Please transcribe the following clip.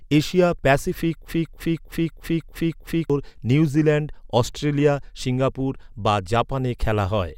Asia Pacific New Zealand, Australia, Singapore বা জাপানে খেলা হয়।